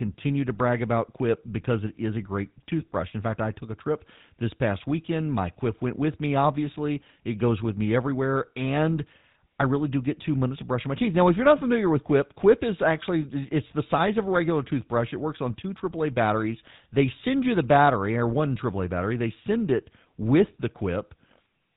continue to brag about Quip because it is a great toothbrush. In fact, I took a trip this past weekend. My Quip went with me, obviously. It goes with me everywhere. And I really do get two minutes of brushing my teeth. Now, if you're not familiar with Quip, Quip is actually it's the size of a regular toothbrush. It works on two AAA batteries. They send you the battery or one AAA battery. They send it with the Quip,